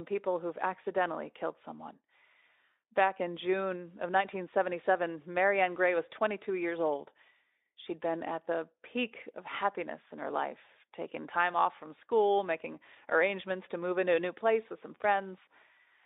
people who've accidentally killed someone. Back in June of 1977, Maryann Gray was 22 years old. She'd been at the peak of happiness in her life, taking time off from school, making arrangements to move into a new place with some friends.